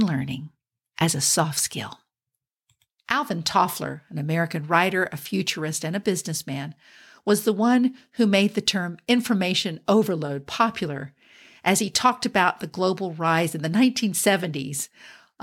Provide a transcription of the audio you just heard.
unlearning as a soft skill. Alvin Toffler, an American writer, a futurist, and a businessman, was the one who made the term information overload popular as he talked about the global rise in the 1970s